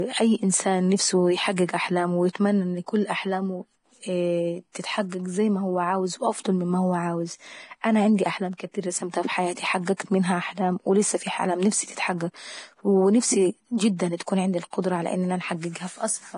أي انسان نفسه يحقق أحلامه ويتمنى تكون أحلامه تحقق زي ما هو عاوز واحسن من ما هو عاوز. أنا عندي أحلام كاتيرة رسمتها حققت منها احلام ولسة في احلام نفسي تتحقق، ونفسي جدا اتكون عندي القدرة على ان انا نحققها في اسرع